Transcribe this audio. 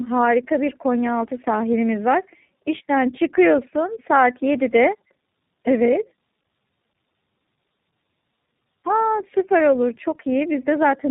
harika bir Konyaaltı sahilimiz var. İşten çıkıyorsun saat 7'de. Evet. Aa, süper olur, çok iyi. Biz de zaten